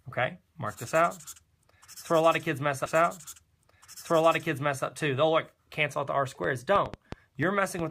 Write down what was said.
Okay? Mark this out. That's where a lot of kids mess up too. They'll like cancel out the R squares. Don't. You're messing with